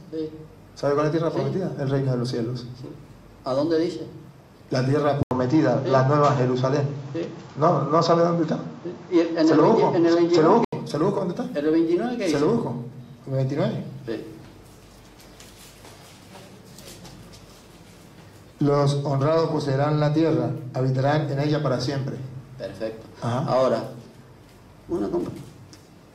Sí. ¿Sabe cuál es la tierra prometida? El reino de los cielos. Sí. ¿A dónde dice? La tierra prometida, la nueva Jerusalén. No, no sabe dónde está. en se, lo busco. En el se lo busco. Se lo busco dónde está. ¿En el 29 qué dice? Se lo busco. ¿En el 29? Sí. Los honrados poseerán la tierra, habitarán en ella para siempre. Perfecto. Ahora, una compra.